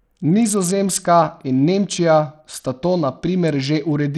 Nizozemska in Nemčija sta to na primer že uredili.